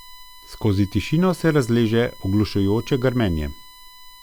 Skozi tišino se razleže oglušujoče grmenje.